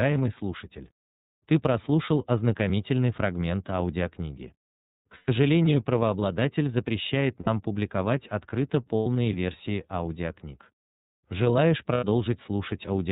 слушатель, ты прослушал ознакомительный фрагмент аудиокниги. К сожалению, правообладатель запрещает нам публиковать открыто полные версии аудиокниг. Желаешь продолжить слушать